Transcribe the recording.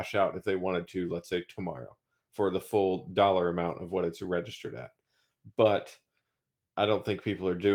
out if they wanted to, let's say tomorrow, for the full dollar amount of what it's registered at. But I don't think people are doing